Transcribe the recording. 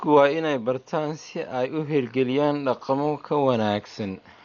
waa inay bartaan si ay u hirgeliyaan dhaqamo ka wanaagsan.